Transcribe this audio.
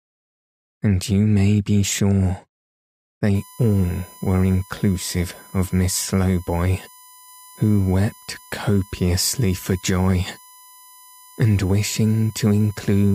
And you may be sure they all were inclusive of Miss Slowboy, who wept copiously for joy, and wishing to include